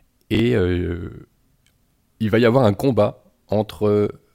Et euh, il va y avoir un combat entre